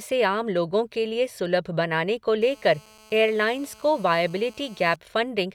इसे आम लोगों के लिए सुलभ बनाने को लेकर एयरलाइंस को वायबिलिटी गैप फ़ंडिंग